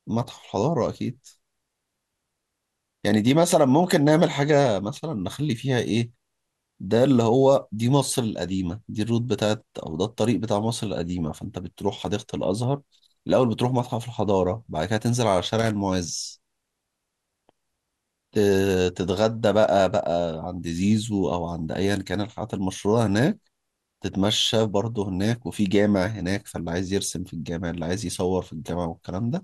متحف الحضارة اكيد يعني دي مثلا ممكن نعمل حاجة مثلا نخلي فيها ايه ده اللي هو دي مصر القديمة دي الروت بتاعت أو ده الطريق بتاع مصر القديمة فأنت بتروح حديقة الأزهر الأول بتروح متحف الحضارة بعد كده تنزل على شارع المعز ت- تتغدى بقى بقى عند زيزو أو عند أيا كان الحاجات المشهورة هناك تتمشى برضه هناك وفي جامع هناك فاللي عايز يرسم في الجامع اللي عايز يصور في الجامع والكلام ده